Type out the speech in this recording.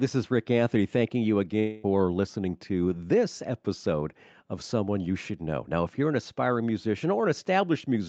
this is Rik Anthony, thanking you again for listening to this episode of Someone You Should Know. Now, if you're an aspiring musician or an established